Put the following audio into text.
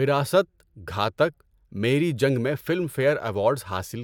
وراثت، گھاتک، میری جنگ میں فلم فئیر ایوارڈز حاصل